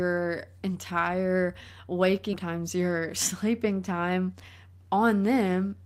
your entire waking sometimes your sleeping time on them,